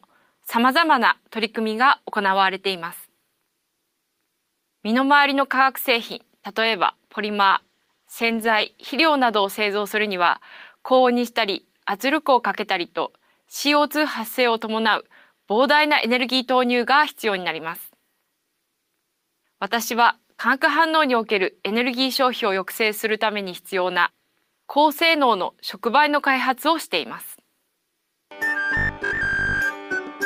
さまざまな取り組みが行われています身の回りの化学製品例えばポリマー洗剤肥料などを製造するには高温にしたり圧力をかけたりと CO2 発生を伴う膨大なエネルギー投入が必要になります私は化学反応におけるエネルギー消費を抑制するために必要な高性能の触媒の開発をしています